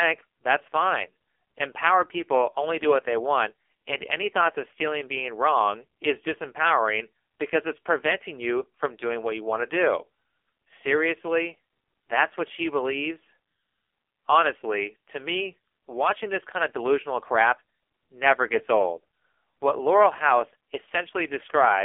bank, that's fine. Empowered people only do what they want, and any thoughts of stealing being wrong is disempowering because it's preventing you from doing what you want to do. Seriously? That's what she believes? Honestly, to me, watching this kind of delusional crap never gets old. What Laurel House essentially described